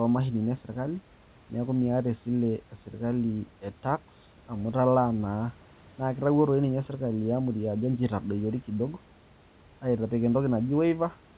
mashinini e sirkali neeku miata esile e sirkali e tax amu italaa naa, naa kitawuo toi ninye sirkali ajo nchoo itadoyiori kidogo aapik entoki naji waiver